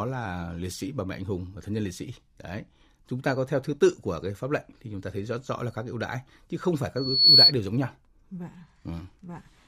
là liệt sĩ bà mẹ anh hùng và thân nhân liệt sĩ đấy chúng ta có theo thứ tự của cái pháp lệnh thì chúng ta thấy rõ rõ là các ưu đãi chứ không phải các ưu đãi đều giống nhau. Vâng. Ừ. Vâng.